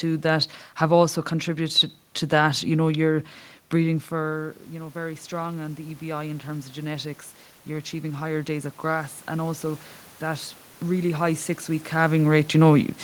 to that have also contributed to that. You know, you're breeding for, you know, very strong on the EBI in terms of genetics. You're achieving higher days at grass and also that really high six week calving rate, you know, you,